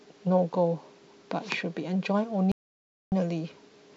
no go but should be enjoyed only occasionally